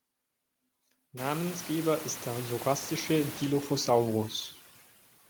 Namensgeber ist der jurassische "Dilophosaurus".